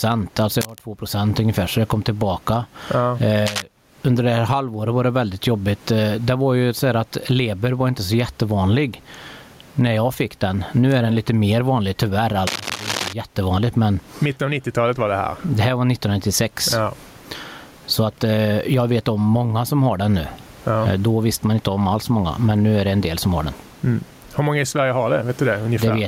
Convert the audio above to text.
procent, alltså jag har två procent ungefär så det kom tillbaka. Ja. Eh, under det här halvåret var det väldigt jobbigt. Eh, det var ju så här att leber var inte så jättevanlig när jag fick den. Nu är den lite mer vanlig tyvärr. Alltså det är inte jättevanligt men... Mitten av 90-talet var det här? Det här var 1996. Ja. Så att eh, jag vet om många som har den nu. Ja. Eh, då visste man inte om alls många. Men nu är det en del som har den. Mm. Hur många i Sverige har det? Vet du det? Ungefär? Det vet